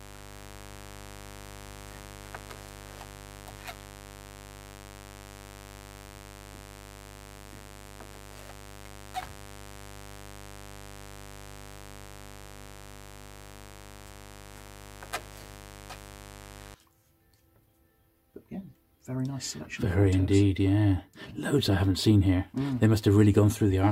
Very nice selection. Very indeed, yeah. Loads I haven't seen here. Mm. They must have really gone through the